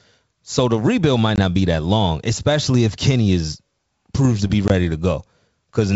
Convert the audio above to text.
So the rebuild might not be that long, especially if Kenny is proves to be ready to go. Because